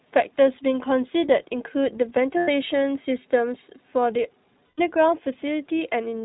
factors being considered include the ventilation systems for the underground facility and the